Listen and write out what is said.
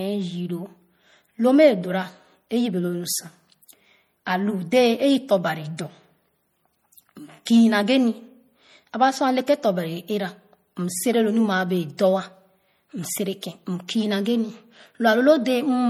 nee yii loo lo mɛ dora a yebe lo nu sa alu dɛɛ ei tɔ̄ baro dɔ m kii naghe ii aba sor a leke tɔ bari e era m sere lo nu maa bee dɔ'a m sere ken m kii naghe ni lo alu lo dɛɛ m